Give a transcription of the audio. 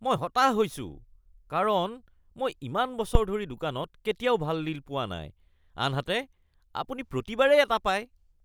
মই হতাশ হৈছোঁ কাৰণ মই ইমান বছৰ ধৰি দোকানত কেতিয়াও ভাল ডিল পোৱা নাই আনহাতে আপুনি প্ৰতিবাৰেই এটা পায়।